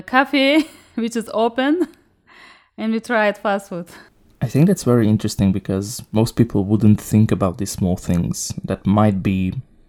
cafe which is open, and we tried fast food. I think that's very interesting because most people wouldn't think about these small things that might be